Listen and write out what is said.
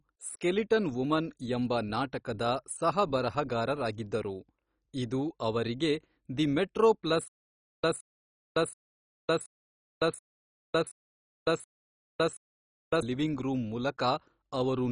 skeleton Woman ಎಂಬ ನಾಟಕದ ಸಹ-ಬರಹಗಾರರಾಗಿದ್ದರು, ಇದು ಅವರಿಗೆ The Metro plus living Room ಮೂಲಕ ಅವರು